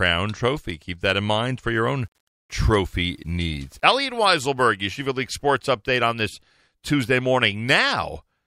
Crown Trophy. Keep that in mind for your own trophy needs. Elliot Weiselberg, Yeshiva League Sports Update on this Tuesday morning. Now,